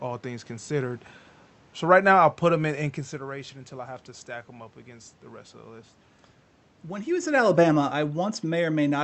all things considered. So right now, I'll put him in, in consideration until I have to stack him up against the rest of the list. When he was at Alabama, I once may or may not